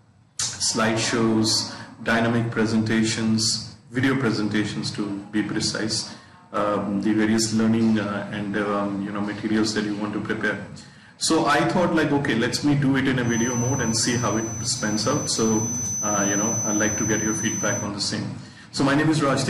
slideshows, dynamic presentations, video presentations to be precise um, the various learning uh, and um, you know materials that you want to prepare. So I thought like, okay, let's me do it in a video mode and see how it spans out. So, uh, you know, I'd like to get your feedback on the same. So my name is Rajdeep